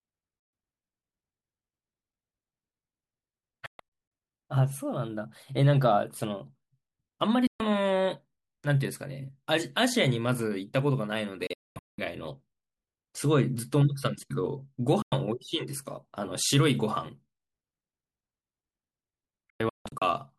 あ、そうなんだ。え、なんか、その、あんまりの、なんていうんですかね。アジ、アジアにまず行ったことがないので、日本以外の。すごいずっと思ってたんですけど、ご飯美味しいんですかあの、白いご飯。台湾とか